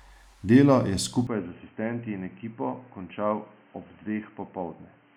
Delo je skupaj z asistenti in ekipo končal ob dveh popoldne.